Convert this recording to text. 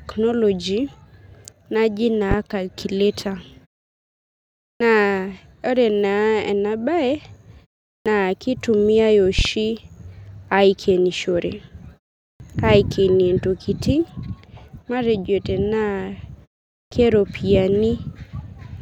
technology naji nai kalikulater na ore oshi enabae kitumiai oshi aikenishore matejo tana ropiyani